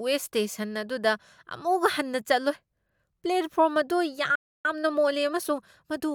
Station ꯑꯗꯨꯗ ꯑꯃꯨꯛ ꯍꯟꯅ ꯆꯠꯂꯣꯏ꯫ ꯄ꯭ꯂꯦꯠꯐꯣꯔꯝ ꯑꯗꯨ ꯌꯥꯝꯅ ꯃꯣꯠꯂꯤ, ꯑꯃꯁꯨꯡ ꯃꯗꯨ